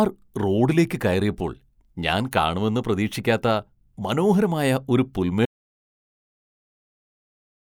റോഡിലേക്ക് കയറിയപ്പോൾ ഞാൻ കാണുമെന്ന് പ്രതീക്ഷിക്കാത്ത മനോഹരമായ ഒരു പുൽമേട്